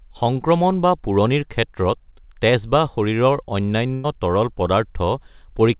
সংক্ৰমণ বা পোৰণিৰ ক্ষেত্ৰত, তেজ বা শৰীৰৰ অন্যান্য তৰল পদাৰ্থ